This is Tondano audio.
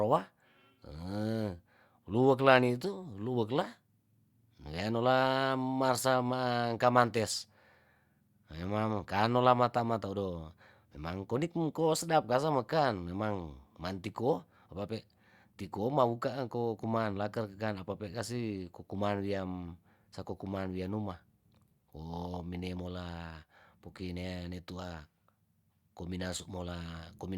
roa luwekla nitu luwekla yanola marsa ma marsa maangkamantes memang kaanolamantata odoh emamng konik ko sedap kasa mekan memang mantik ko tiko maungka angko kumaan laker kekaan apape kasi kokumariam sakokuma rianuma oominiamula pukine niatua komina summola komina